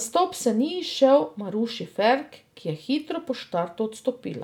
Nastop se ni izšel Maruši Ferk, ki je hitro po štartu odstopila.